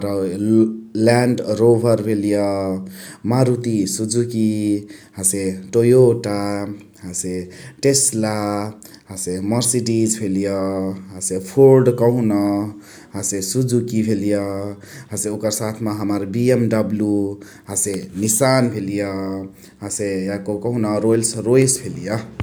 Land Rover भेलिय, Maruti Suzuki. हसे Toyota हसे टेस्ला हसे मर्सिडिज भेलिय । हसे फोर्ड कहोन हसे सुजुकी भेलिय हसे ओकर साथ मा हमार बियमडब्लु हसे निसान भेलिय । हसे याको कहोन रोल्स रोएस भेलिय ।